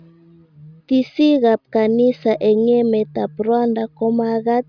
Tisiikab kanisa eng emetab Rwanda komakaat